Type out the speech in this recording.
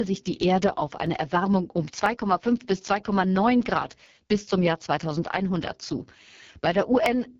sich die Erde auf eine Erwärmung um 2,5 bis 2,9 Grad bis zum Jahr 2100 zu. Bei der